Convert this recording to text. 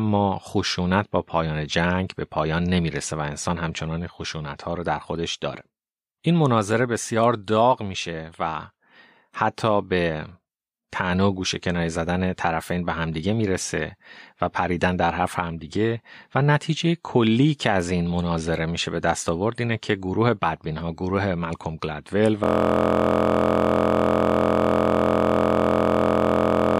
اما خشونت با پایان جنگ به پایان نمیرسه و انسان همچنان خشونت ها رو در خودش داره این مناظره بسیار داغ میشه و حتی به تنها گوشه کنای زدن طرفین به همدیگه میرسه و پریدن در حرف همدیگه و نتیجه کلی که از این مناظره میشه به دست آورد اینه که گروه بدبین ها گروه ملکوم گلدول